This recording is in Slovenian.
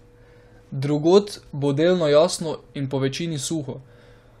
Drugod bo delno jasno in povečini suho.